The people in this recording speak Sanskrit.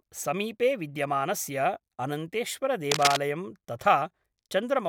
समीपे विद्यमानस्य अनन्तेश्वरदेवालयं तथा